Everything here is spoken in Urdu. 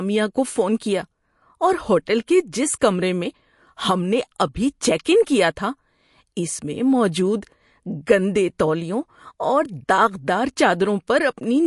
کو فون کیا اور ہوٹل کے جس کمرے میں ہم نے ابھی چیک ان کیا تھا اس میں موجود گندے تولیوں اور داغدار چادروں پر اپنی